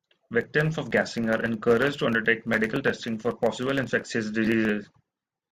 Victims of gassing are encouraged to undertake medical testing for possible infectious diseases.